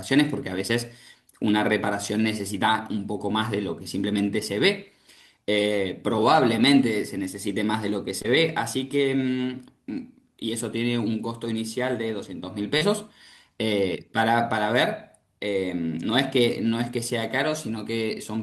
reparaciones, porque a veces una reparación necesita un poco más de lo que simplemente se ve. eh, probablemente se necesite más de lo que se ve, así que, mm, mm, y eso tiene un costo inicial de doscientos mil pesos, eh, para, para ver, eh, no es que, no es que sea caro, sino que son